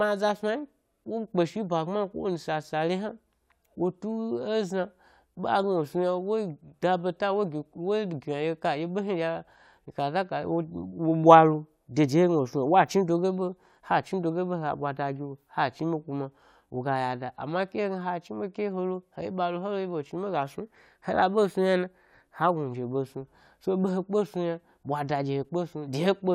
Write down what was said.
aza snu ai, wo kpe shi ba gbne, ko wani sasa le hna, wo tu-ezna ɓe a gnaw o snu yna wo-da ɓetam wo gi wogi ɗye kai ɓe hni ɗye kaza kaza wo ɓwa lo, de de hegna wo snu yna wa chni dege ɓe m ha chni dege ɓe m ha ɓwa da giwo ha chni ɓe m kima woga yadda, amma ke hegna ha chni ɓe ke he lo he zhi balo he zhi ɓalo chin ɓe gas nu m hela ɓe snu yna na? Ha gnunje ɓe snu, so ɓe he kpe snu yna ɓwa da ɗye he kpe snu de he kpe